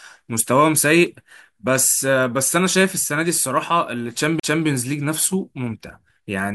مستواهم سيء بس بس انا شايف السنة دي الصراحة التشامبيونز ليج نفسه ممتع